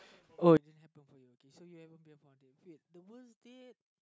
uh it didn't happen for you okay so you haven't been on a date wait the worst date